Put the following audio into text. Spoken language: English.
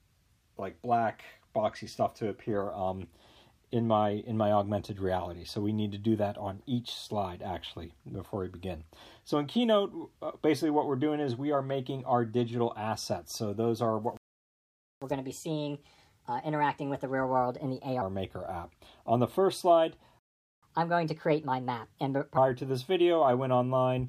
like black boxy stuff to appear. Um, in my in my augmented reality. So we need to do that on each slide actually before we begin. So in Keynote, uh, basically what we're doing is we are making our digital assets. So those are what we're going to be seeing uh, interacting with the real world in the AR Maker app. On the first slide, I'm going to create my map. And prior to this video, I went online